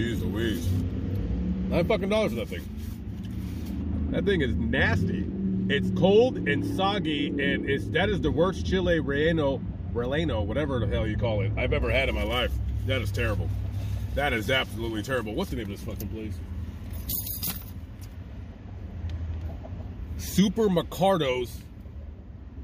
Jeez Louise. Nine fucking dollars for that thing. That thing is nasty. It's cold and soggy, and it's that is the worst chile relleno, relleno, whatever the hell you call it, I've ever had in my life. That is terrible. That is absolutely terrible. What's the name of this fucking place? Super Mercados.